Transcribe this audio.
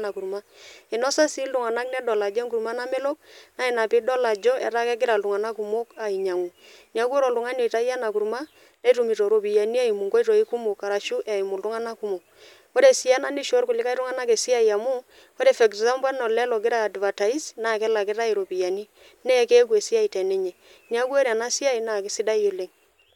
ena kurumwa, einoso sii ltunganak nedol ajo nkurumwa namelok naa ina piidol ajo etaa kegira ltunganak kumok ainyangu, neaku ore oltungani oitaiya ena kurumwa netumuto iropiyiani eimu nkoitoi kumok arashu eimu ltunganak kumok, ore sii ena neishoo ltunganak kumok esiai amuu, ore for example ale ogira aidvatais naa kelakitae iropiyiani naa keaku esiai te ninuye, neaku ore ena siai naa kesidai oleng.